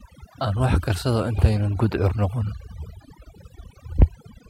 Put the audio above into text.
Aan wax karsado intaanay gudcur noqon